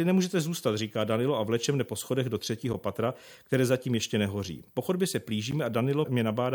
nemůžete zůstat, říká Danilo a vlečem ne po schodech do třetího patra, které zatím ještě nehoří. Po chodbě se plížíme a Danilo mě nabádá,